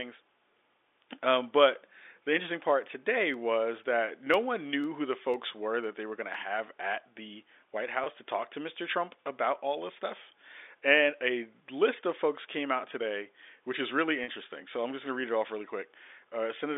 things. Um, but the interesting part today was that no one knew who the folks were that they were going to have at the White House to talk to Mr. Trump about all this stuff. And a list of folks came out today, which is really interesting. So I'm just going to read it off really quick. Uh, Senator